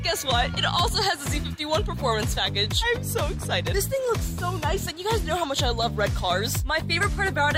guess what? It also has a Z51 performance package. I'm so excited. This thing looks so nice and you guys know how much I love red cars. My favorite part about